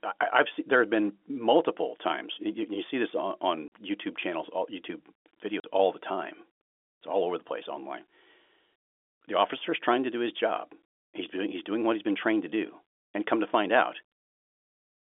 I, have seen there have been multiple times you, you see this on, on, youtube channels all youtube videos all the time it's all over the place online the officer is trying to do his job he's doing he's doing what he's been trained to do and come to find out